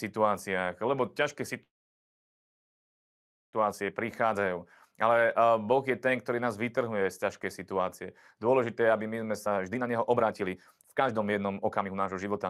situáciách, lebo ťažké situácie prichádzajú. Ale Boh je ten, ktorý nás vytrhuje z ťažkej situácie. Dôležité je, aby my sme sa vždy na Neho obrátili v každom jednom okamihu nášho života.